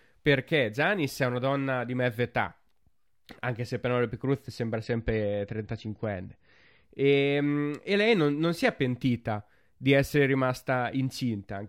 perché Giannis è una donna di mezza età, anche se Penelope Cruz sembra sempre 35enne. E, ehm, e lei non, non, si è pentita di essere rimasta incinta, anche